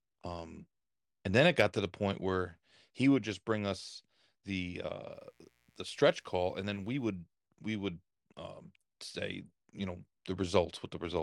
Um, and then it got to the point where he would just bring us the uh, the stretch call, and then we would we would um, say you know the results what the results